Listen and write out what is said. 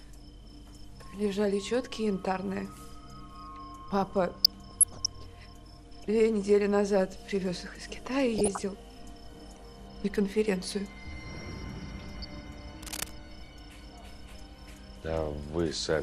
лежали четкие янтарные. Папа две недели назад привез их из Китая и ездил на конференцию. Да вы сами